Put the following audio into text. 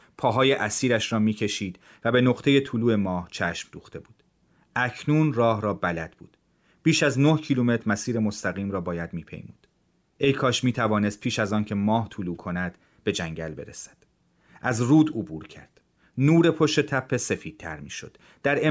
پاهای اسیرش را میکشید و به نقطه طلوع ماه چشم دوخته بود اکنون راه را بلد بود بیش از نه کیلومتر مسیر مستقیم را باید میپیمود ای کاش توانست پیش از آنکه ماه طلوع کند به جنگل برسد از رود عبور کرد نور پشت تپه سفیدتر میشد در